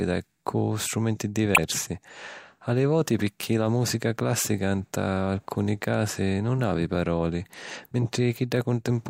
e cu strumenti diversi. A li voti picchì la mùsica clàssica nta alcuni casi nun havi palori, mentri chidda contempurania,